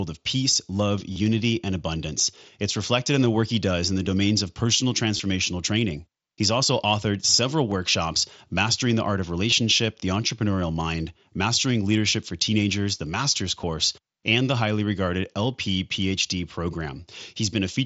of peace, love, unity, and abundance. It's reflected in the work he does in the domains of personal transformational training. He's also authored several workshops Mastering the Art of Relationship, The Entrepreneurial Mind, Mastering Leadership for Teenagers, The Master's Course, and the highly regarded LP PhD program. He's been a featured